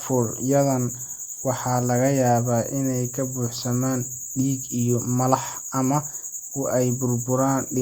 Papules-yadaan waxaa laga yaabaa inay ka buuxsamaan dhiig iyo malax ama ay u burburaan